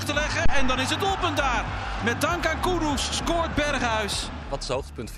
te leggen. En dan is het doelpunt daar. Met dank aan Kudus scoort Berghuis. Wat is het hoogtepunt voor